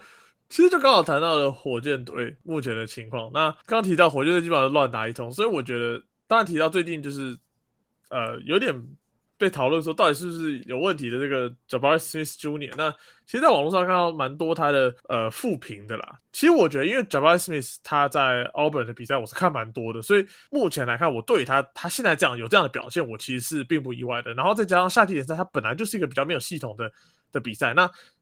其实就刚好谈到了火箭队目前的情况。那刚刚提到火箭队基本上乱打一通，所以我觉得，当然提到最近就是呃，有点被讨论说到底是不是有问题的这个 Jabari Smith Junior。那其实，在网络上看到蛮多他的呃负评的啦。其实我觉得，因为 Jabari Smith 他在 a u b r n 的比赛我是看蛮多的，所以目前来看，我对他他现在这样有这样的表现，我其实是并不意外的。然后再加上夏季联赛，它本来就是一个比较没有系统的的比赛，那